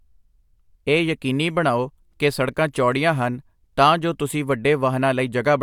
ਇਹ ਯਕੀਨੀ ਬਣਾਓ ਕਿ ਸੜਕਾਂ ਚੌੜੀਆਂ ਹਨ ਤਾਂ ਜੋ ਤੁਸੀਂ ਵੱਡੇ ਵਾਹਨਾਂ ਲਈ ਜਗ੍ਹਾ